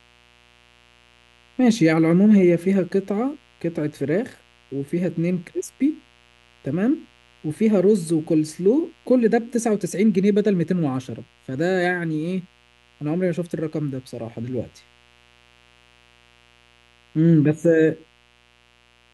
ماشي على العموم هي فيها قطعة قطعة فراخ وفيها اتنين كريسبي تمام وفيها رز وكول سلو كل ده ب 99 جنيه بدل 210 فده يعني ايه انا عمري ما شفت الرقم ده بصراحة دلوقتي امم بس